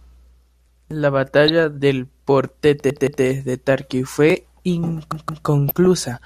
La batalla del Portete de Tarqui fue inconclusa